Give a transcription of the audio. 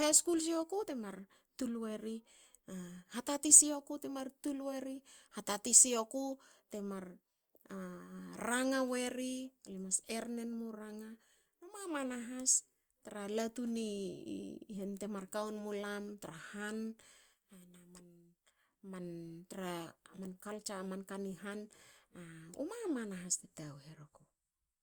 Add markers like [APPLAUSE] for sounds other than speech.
haskul sioku te mar tul weri. hatati sioku te mar tul weri. hatati sioku temar a [HESITATION] ranga weri. ale mas erne nmu ranga. nu mama nahs tra latu ni hen temar ka wonmulam tra han hena man man [HESITATION] tra man kaltsa ni han u mama nahas te taguhe eruku